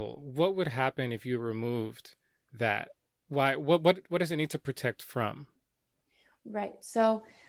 what would happen if you removed that? Why, what, what, what does it need to protect from? Right. So,